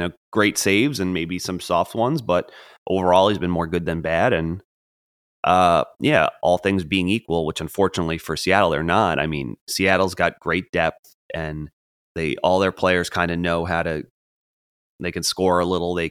know, great saves and maybe some soft ones, but overall, he's been more good than bad. And uh, yeah, all things being equal, which unfortunately for Seattle they're not. I mean, Seattle's got great depth and they all their players kind of know how to they can score a little they